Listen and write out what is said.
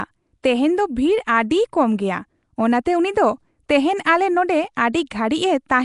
ᱛᱮᱦᱮᱧ ᱫᱚ ᱵᱷᱤᱲ ᱟᱹᱰᱤ ᱠᱚᱢ ᱜᱮᱭᱟ ᱾ ᱚᱱᱟᱛᱮ ᱩᱱᱤ ᱫᱚ ᱛᱮᱦᱮᱧ ᱟᱞᱮ ᱱᱚᱸᱰᱮ ᱟᱹᱰᱤ ᱜᱷᱟᱹᱲᱤᱡ ᱮ ᱛᱟᱦᱮᱸ